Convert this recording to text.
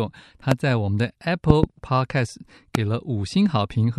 众，他在我们的 Apple Podcast 给了五星好评和